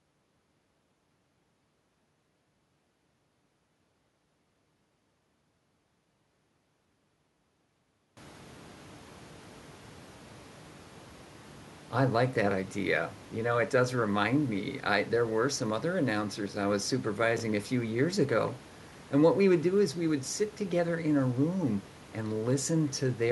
I like that idea. You know, it does remind me. I there were some other announcers I was supervising a few years ago, and what we would do is we would sit together in a room and listen to their